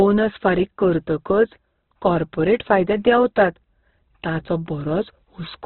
bonus फारीक करतकच corporate फायदे देंवतात ताचो बरोच हुसको